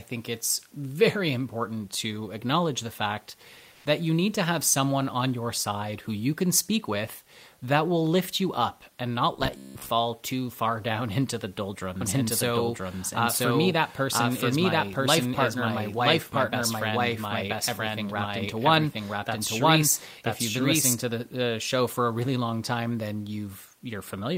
think it's very important to acknowledge the fact that you need to have someone on your side who you can speak with that will lift you up and not let you fall too far down into the doldrums. And so, uh, for me, that person is my life partner, my wife, my best friend, my everything wrapped into one. That's Charisse. If you've been listening to the uh, show for a really long time, then you've you're familiar